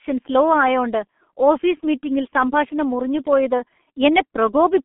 Slow ആയോണ്ട് office മീറ്റിംഗിൽ സംഭാഷണം മുറിഞ്ഞു പോയത് എന്നെ പ്രകോപിപ്പിച്ചു.